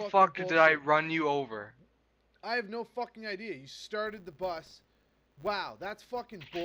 fuck bullshit. did I run you over? I have no fucking idea. You started the bus. Wow, that's fucking